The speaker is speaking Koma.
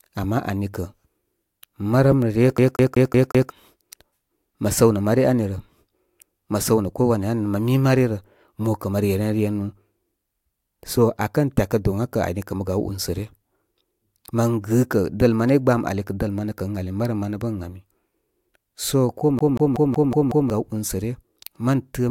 Ama ani kə marəm rə ryə mə səw nə ko wanya ani rə, mə mi mari rə. Mokə mə reren re núú. So akən tyakə kə doŋakə ani kə mə gaw únsə ryə. Man gɨ kə dəl manə i gbamkə ən ali marəm manə bə ən ami. So ko mə gaw únsə ryə, mən təə